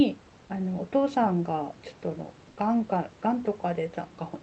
あの、お父さんがちょっとの、がんか、がんとかでなんか